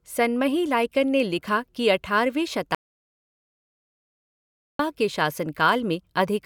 सनमही लाइकन ने लिखा कि अठारहवीं शताब्दी के शासनकाल में